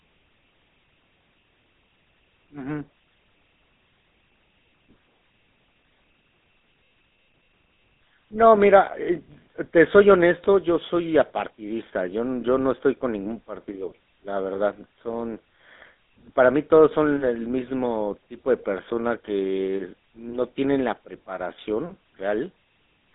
ujú. No, mira, eh, te soy honesto, yo soy apartidista, yo, n- yo no estoy con ningún partido, la verdad. Son, para mí todos son el mismo tipo de persona que no tienen la preparación real